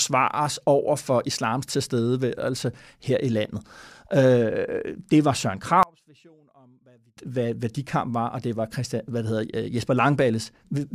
forsvares over for islams tilstedeværelse her i landet. Øh, det var Søren Kravs vision om, hvad, vi, hvad værdikamp var, og det var Christian, hvad det hedder, øh, Jesper Langballes